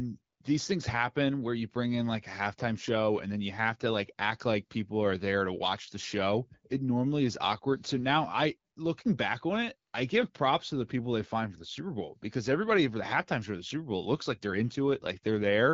these things happen where you bring in like a halftime show and then you have to like act like people are there to watch the show. It normally is awkward. So now I looking back on it, I give props to the people they find for the Super Bowl because everybody for the halftime show of the Super Bowl looks like they're into it, like they're there.